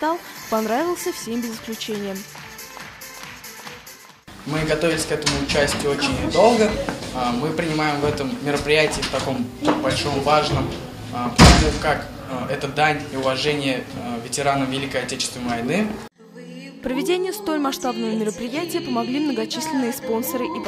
понравился всем без исключения. Мы готовились к этому участию очень долго. А, мы принимаем в этом мероприятии в таком большом, важном, а, потому как а, это дань и уважение ветеранам Великой Отечественной войны. Проведению столь масштабного мероприятия помогли многочисленные спонсоры и